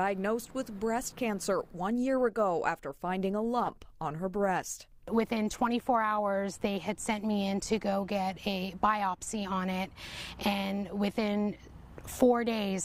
diagnosed with breast cancer one year ago after finding a lump on her breast. Within 24 hours, they had sent me in to go get a biopsy on it, and within four days,